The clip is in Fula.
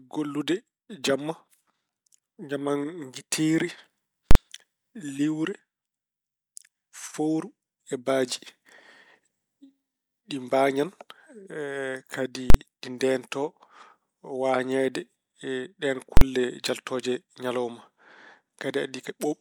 gollude jamma, ñaamanngitiri, liiwre, fowru e baaji. Ɗi mbaañan kadi ɗi ndeento waañeede e ɗeen kulle jaltooje ñalawma. Kadi aɗi ɓuuɓ-